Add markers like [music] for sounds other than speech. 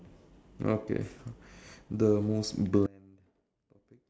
okay [breath] the most bland topic